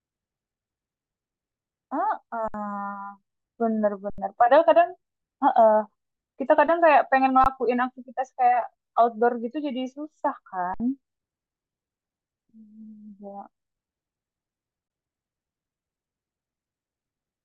Ah, ah. bener-bener. Padahal kadang, eh, eh, kita kadang kayak pengen ngelakuin aktivitas kayak outdoor gitu jadi susah kan? Hmm, Ya,